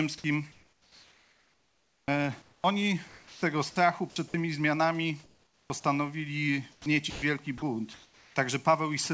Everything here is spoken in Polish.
rzymskim. E, oni z tego strachu przed tymi zmianami postanowili zniecić wielki bunt. Także Paweł i